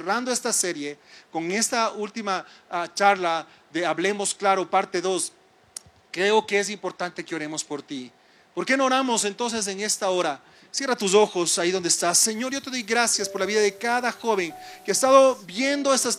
cerrando esta serie, con esta última ah, charla de Hablemos Claro, parte 2, creo que es importante que oremos por ti. ¿Por qué no oramos entonces en esta hora? Cierra tus ojos ahí donde estás. Señor, yo te doy gracias por la vida de cada joven que ha estado viendo estas